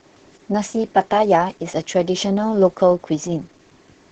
Nasi Pattaya is a Traditional Local Cuisine